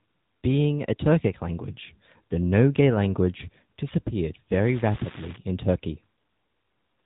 Being a Turkic language, the Nogai language disappeared very rapidly in Turkey.